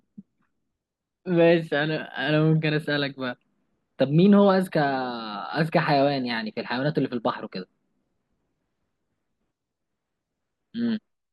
ماشي انا انا ممكن اسألك بقى طب مين هو اذكى اذكى حيوان يعني في الحيوانات اللي في البحر وكده امم